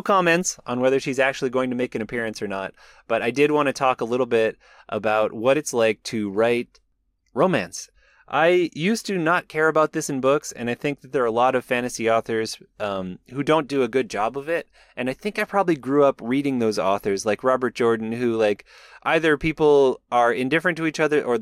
comments on whether she's actually going to make an appearance or not. But I did want to talk a little bit about what it's like to write romance I used to not care about this in books, and I think that there are a lot of fantasy authors um, who don't do a good job of it. And I think I probably grew up reading those authors, like Robert Jordan, who like either people are indifferent to each other or